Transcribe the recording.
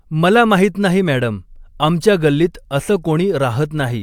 मला माहित नाही मॅडम, आमच्या गल्लीत अस कोणी राहत नाही.